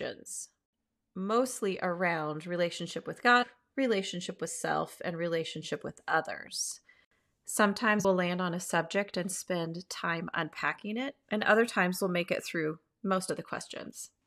questions, mostly around relationship with God, relationship with self, and relationship with others. Sometimes we'll land on a subject and spend time unpacking it, and other times we'll make it through most of the questions.